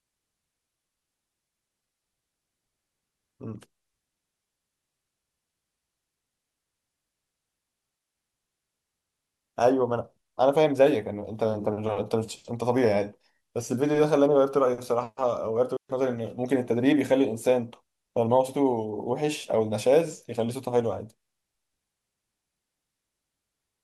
ايوه ما انا انا فاهم زيك إن انت انت مش- انت مش انت طبيعي يعني بس الفيديو ده خلاني غيرت رايي بصراحه او غيرت وجهه نظري ان ممكن التدريب يخلي الانسان لما هو صوته وحش او نشاز يخلي صوته حلو عادي